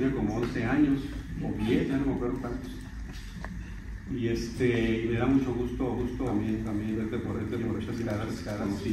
tenía como 11 años, o 10, ya no me acuerdo tantos. Y este, me da mucho gusto también verte por aquí, hay muchas caras conocidas.